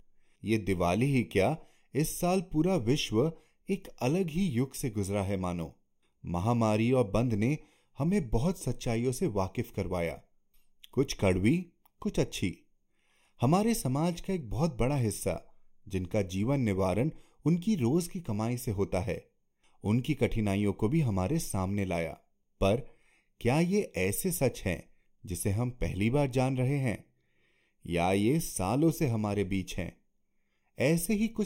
ये दिवाली ही क्या इस साल पूरा विश्व एक अलग ही युग से गुजरा है मानो महामारी और बंद ने हमें बहुत सच्चाइयों से वाकिफ करवाया कुछ कड़वी कुछ अच्छी हमारे समाज का एक बहुत बड़ा हिस्सा जिनका जीवन निवारण उनकी रोज की कमाई से होता है उनकी कठिनाइयों को भी हमारे सामने लाया पर क्या ये ऐसे सच हैं जिसे हम पहली बार जान रहे हैं या ये सालों से हमारे बीच हैं ऐसे ही कुछ